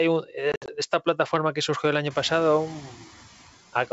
esta plataforma que surgió el año pasado ha acabado